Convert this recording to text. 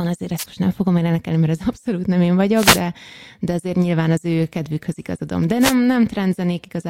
van, azért ezt most nem fogom énekelni, mert ez abszolút nem én vagyok, de, de azért nyilván az ő kedvükhöz igazodom. De nem, nem trendzenék